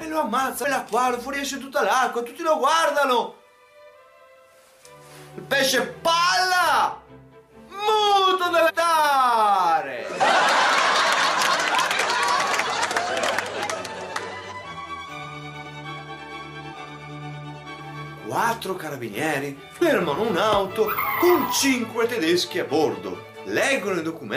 E lo ammazza, l'acquario, fuoriesce tutta l'acqua, tutti lo guardano! Il pesce balla! quattro carabinieri fermano un'auto con cinque tedeschi a bordo, leggono i